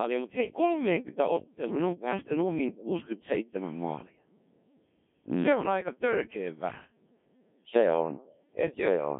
maalia, mutta hei 30 ottelu, ne on päästänyt omiin 67 maalia. Mm. Se on aika törkeä vähän. Se on. Et jo, se on.